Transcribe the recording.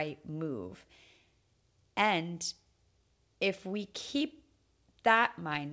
right move. And if we keep that